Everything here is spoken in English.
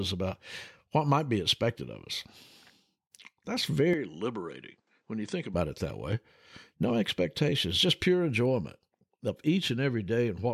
about what might be expected of us. That's very liberating when you think about it that way. No expectations, just pure enjoyment of each and every day and what